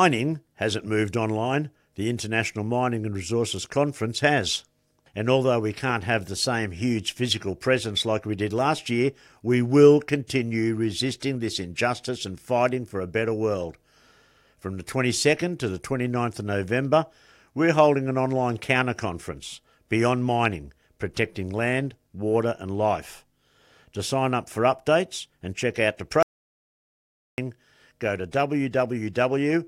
mining hasn't moved online, the International Mining and Resources Conference has. And although we can't have the same huge physical presence like we did last year, we will continue resisting this injustice and fighting for a better world. From the 22nd to the 29th of November, we're holding an online counter conference, Beyond Mining Protecting Land, Water and Life. To sign up for updates and check out the program Mining, go to